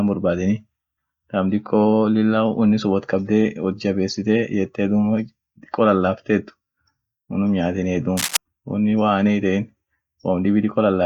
chireni dubatan irnekenie sagalean nyaatenie ama rigenifa saa dibi, sagaluma. akum bisaani isiinen dukenie ak juisi midaaseni akas dugenie amo mar biri chireni raawoteni